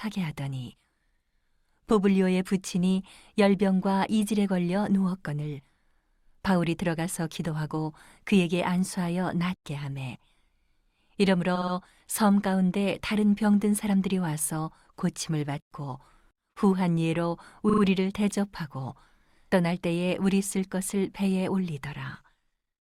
하더니 보블리오의 부친이 열병과 이질에 걸려 누웠건을 바울이 들어가서 기도하고 그에게 안수하여 낫게 하매 이러므로 섬 가운데 다른 병든 사람들이 와서 고침을 받고 후한 예로 우리를 대접하고 떠날 때에 우리 쓸 것을 배에 올리더라.